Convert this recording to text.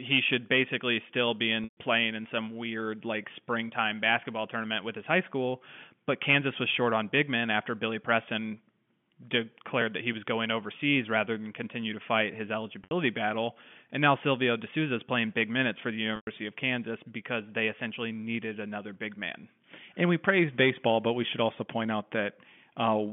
he should basically still be in playing in some weird like springtime basketball tournament with his high school, but Kansas was short on big men after Billy Preston declared that he was going overseas rather than continue to fight his eligibility battle. And now Silvio De Sousa is playing big minutes for the University of Kansas because they essentially needed another big man. And we praised baseball, but we should also point out that uh,